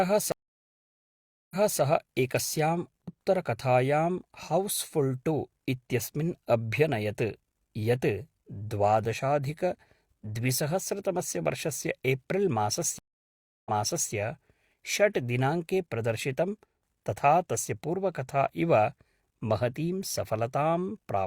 सः एकस्याम् उत्तरकथायां हौस्फुल् टु इत्यस्मिन् अभ्यनयत्, यत् द्वादशाधिकद्विसहस्रतमस्य वर्षस्य एप्रिल्मासस्य षड् दिनाङ्के प्रदर्शितं, तथा तस्य पूर्वकथा इव महतीं सफलतां